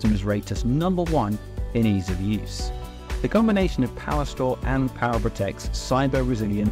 rate us number one in ease of use. The combination of PowerStore and PowerProtect's cyber resilient